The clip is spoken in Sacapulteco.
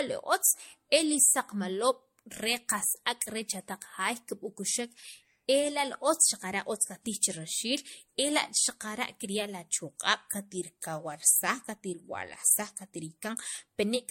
qas otz el li saqmaloob' re qas ak' re chataq jaay re kib'uqxek xaqara' otz katij che raxiil ela' xaqara' kirya' li achoq'ab', katrikawarsaj, katirwa'lajsaj katriyakan pini'